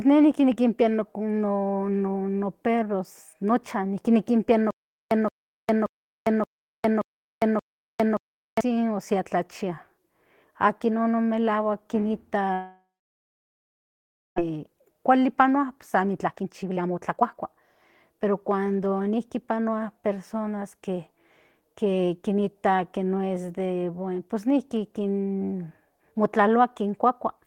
ine nijki nikinpia no perros nochan nijki nikinpia no kuinzhizhin o sea tlachia akinono melahuak kinkta de kuali panua amiklan kinchihuilia amo tlakuajkua pero cunado nijki panua personas ke kinikta que noes pues nijki kinmotlalia kinkakua